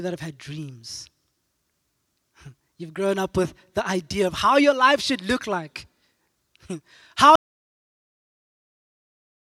that have had dreams. You've grown up with the idea of how your life should look like how